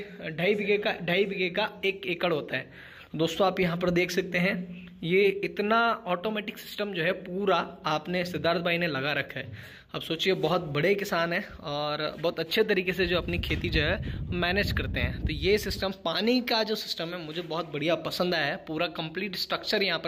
ढाई बीघे का ढाई बीघे का एक एकड़ होता है दोस्तों आप यहाँ पर देख सकते हैं ये इतना ऑटोमेटिक सिस्टम जो है पूरा आपने सिद्धार्थ भाई ने लगा रखा है अब सोचिए बहुत बड़े किसान हैं और बहुत अच्छे तरीके से जो अपनी खेती जो है मैनेज करते हैं तो ये सिस्टम पानी का जो सिस्टम है मुझे बहुत बढ़िया पसंद आया है पूरा कंप्लीट स्ट्रक्चर यहाँ पर